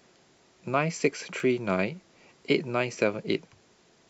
nine six three nine eight nine seven eight